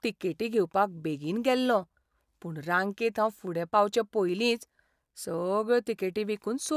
तिकेटी घेवपाक बेगीन गेल्लों, पूण रांकेंत हांव फुडें पावचे पयलींच सगळ्यो तिकेटी विकून